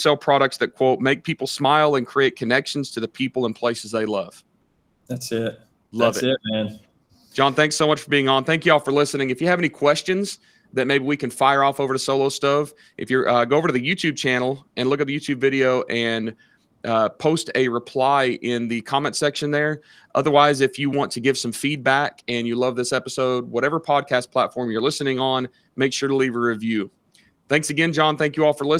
sell products that quote make people smile and create connections to the people and places they love." That's it. Love That's it. it, man. John, thanks so much for being on. Thank you all for listening. If you have any questions that maybe we can fire off over to Solo Stove, if you're uh, go over to the YouTube channel and look at the YouTube video and uh, post a reply in the comment section there. Otherwise, if you want to give some feedback and you love this episode, whatever podcast platform you're listening on, make sure to leave a review. Thanks again, John. Thank you all for